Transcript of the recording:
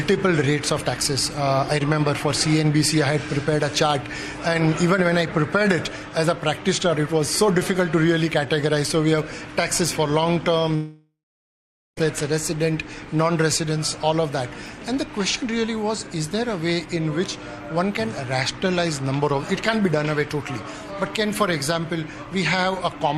multiple rates of taxes. Uh, I remember for CNBC I had prepared a chart, and even when I prepared it as a practitioner, it was so difficult to really categorize. So we have taxes for long-term, assets, resident, non-residents, all of that. And the question really was: Is there a way in which one can rationalize number of? It can be done away totally, but can, for example, we have a